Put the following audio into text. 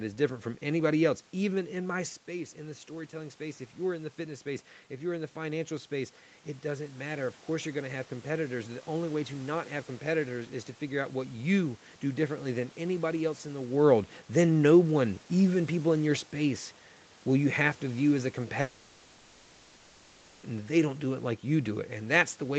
is different from anybody else, even in my space, in the storytelling space. If you're in the fitness space, if you're in the financial space, it doesn't matter. Of course, you're going to have competitors. The only way to not have competitors is to figure out what you do differently than anybody else in the world. Then no one, even people in your space, will you have to view as a competitor and they don't do it like you do it. And that's the way